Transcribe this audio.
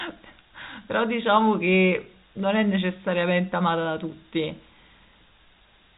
però diciamo che non è necessariamente amata da tutti.